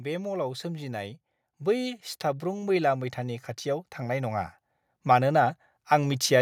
बे म'लआव सोमजिनाय बै सिथाबब्रुं मैला-मैथानि खाथियाव थांनाय नङा, मानोना आं मिथियादि